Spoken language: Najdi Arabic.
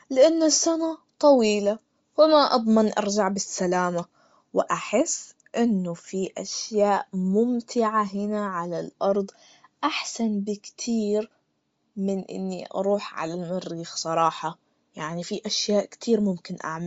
لأن السنة طويلة, وما أضمن أرجع بالسلامة, وأحس إنه في أشياء ممتعة هنا على الأرض, أحسن بكتير من إني أروح على المريخ صراحة, يعني في أشياء كتير ممكن